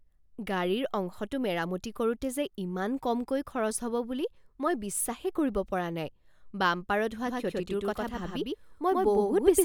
গাড়ীৰ অংশটো মেৰামতি কৰোঁতে যে ইমান কমকৈ খৰচ হ'ব বুলি মই বিশ্বাসে কৰিব পৰা নাই! বাম্পাৰত হোৱা ক্ষতিটোৰ কথা ভাবি মই বহুত বেছি